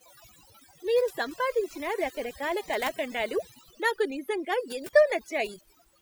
మీరు సంపాదించిన రకరకాల కళాఖండాలు నాకు నిజంగా ఎంతో నచ్చాయి.